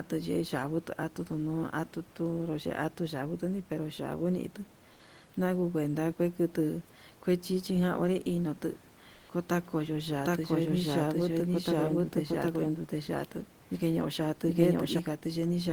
yee yanguo atuu ndono atuuro atuu yangui kune pero yagui nito'o naguu kuenta kue kutuu kue chichijan onré inutu kotako no'o yatuu kueni yangui, nduku tankuendute yatuu ike yuu yatu vetu ike ño'o ya'a yinguixhi